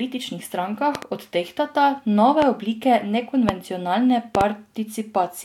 političnih strankah odtehtata nove oblike nekonvencionalne participacije.